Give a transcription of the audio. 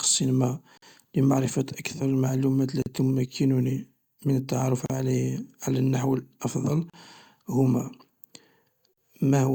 شخص ما لمعرفة أكثر معلومات من التعرف عليه على النحو الأفضل عندما: ماهو